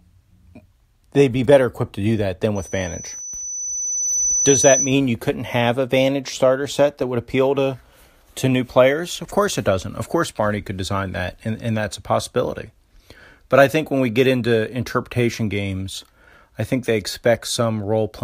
they'd be better equipped to do that than with Vantage. Does that mean you couldn't have a Vantage starter set that would appeal to to new players? Of course it doesn't. Of course Barney could design that and, and that's a possibility. But I think when we get into interpretation games, I think they expect some role playing